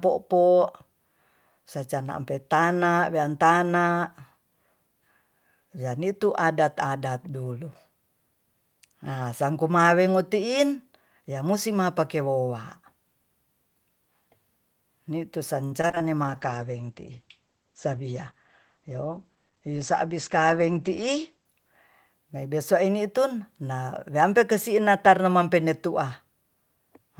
po'po sacana ampe tana weyan tana ya ni tu adat-adat dulu na sangkumawengmo tiin ya musi ma pake mowa ni tusancaran makaweng tii sawiah yo si abis kaweng tii me beso ini tun na we ampe kesina tara maampene tuah